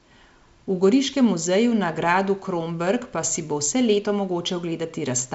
V Goriškem muzeju na gradu Kromberk pa si bo vse leto mogoče ogledati